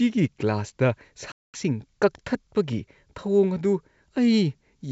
ꯀ꯭ꯂꯥꯁꯇ ꯁꯥꯁꯤꯡ ꯀꯛꯊꯠꯄꯒꯤ ꯊꯧꯑꯣꯡ ꯑꯗꯨ ꯑꯩ